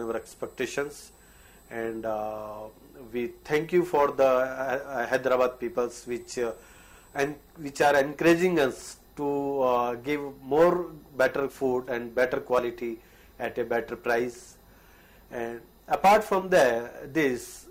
our expectations. And uh, we thank you for the uh, Hyderabad peoples, which and uh, which are encouraging us to uh, give more better food and better quality at a better price. And apart from the, this,